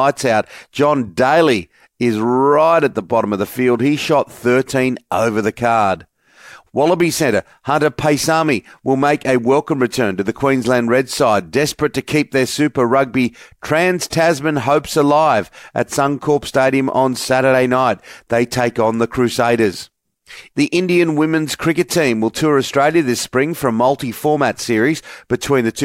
lights out. John Daly is right at the bottom of the field. He shot 13 over the card. Wallaby Centre, Hunter Paisami will make a welcome return to the Queensland Red side, desperate to keep their Super Rugby Trans Tasman hopes alive at Suncorp Stadium on Saturday night. They take on the Crusaders. The Indian women's cricket team will tour Australia this spring for a multi format series between the two